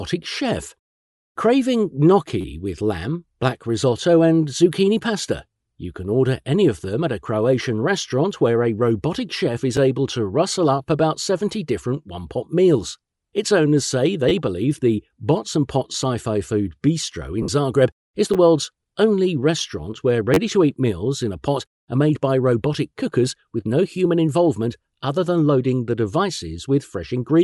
chef. Craving gnocchi with lamb, black risotto, and zucchini pasta. You can order any of them at a Croatian restaurant where a robotic chef is able to rustle up about 70 different one pot meals. Its owners say they believe the Bots and Pots Sci Fi Food Bistro in Zagreb is the world's only restaurants where ready to eat meals in a pot are made by robotic cookers with no human involvement other than loading the devices with fresh ingredients.